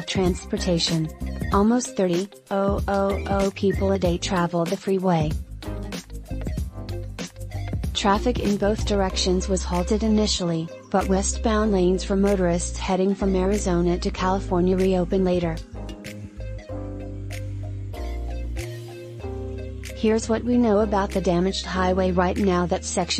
Transportation. Almost 30,000 people a day travel the freeway, Traffic in both directions was halted initially, but westbound lanes for motorists heading from Arizona to California reopened later. Here's what we know about the damaged highway right now that section